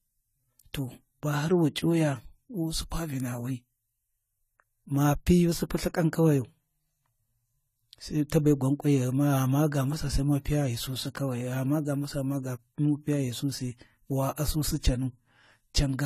to ba har wu c’uwiya, wu supa Vinawi, ma Pinyusi lthikan kawayu Sai tabe gwan ƙunyi ghuma gha maga masau Sai ma piya ghi susi kawai, gha maga masau Sai maga piya ghi susi, wa U’susi canu, can